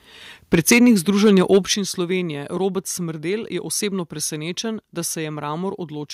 Predsednik Združenja občin Slovenije Robert Smrdelj je osebno presenečen, da se je Mramor odločil